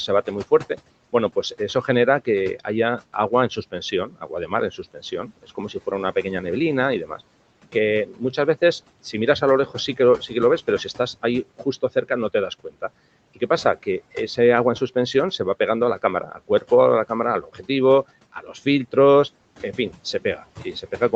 se bate muy fuerte, bueno, pues eso genera que haya agua en suspensión, agua de mar en suspensión, es como si fuera una pequeña neblina y demás que muchas veces si miras a lo lejos sí que lo, sí que lo ves, pero si estás ahí justo cerca no te das cuenta. ¿Y qué pasa? Que ese agua en suspensión se va pegando a la cámara, al cuerpo, a la cámara, al objetivo, a los filtros, en fin, se pega y se pega